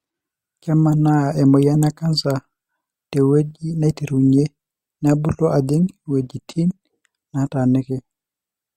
kemaana emoyian ecanscer teweuji naiterunyie nebulu ajing iweujitin nataniki.